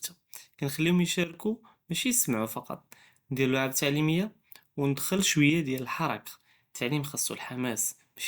קנחליהום ישרקו מאשי יסמעו פקאט, נדיר לעב תעלימיה ונדכול שווייה דיאל אלחרקה, אתתעלים חאסקו אלחמאס מאשי